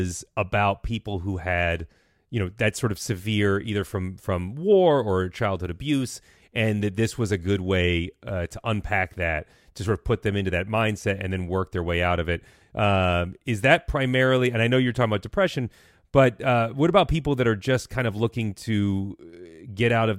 about people who had you know that sort of severe either from from war or childhood abuse and that this was a good way uh, to unpack that, to sort of put them into that mindset and then work their way out of it. Um, is that primarily? And I know you're talking about depression, but uh, what about people that are just kind of looking to uh, get out of?